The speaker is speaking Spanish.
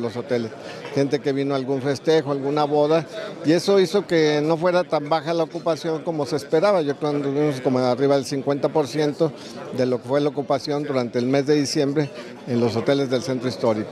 los hoteles gente que vino a algún festejo, alguna boda, y eso hizo que no fuera tan baja la ocupación como se esperaba. Yo creo que tuvimos como arriba del 50% de lo que fue la ocupación durante el mes de diciembre en los hoteles del centro histórico.